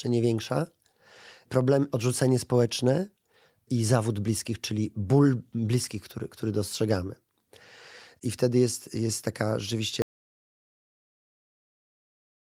nie większa, problem odrzucenie społeczne i zawód bliskich, czyli ból bliskich, który, który dostrzegamy. I wtedy jest, jest taka rzeczywiście